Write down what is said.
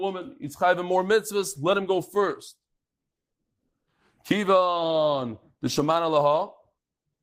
woman. He's chayv more mitzvahs. Let him go first. Kivan, the shaman laha.